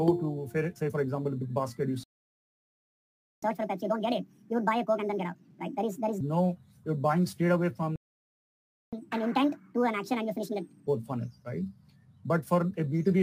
go to, say, for example, a big basket, you search for a Pepsi, you don't get it, you would buy a Coke and then get out, right? There is, there is no, you're buying straight away from an intent do an action and you're finishing the whole funnel, right? But for a B2B